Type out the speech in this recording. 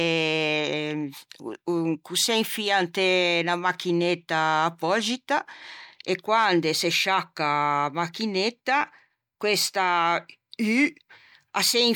ch'o se infia inte unna machinetta appòxita e quande se sciacca a machinetta, questa u a se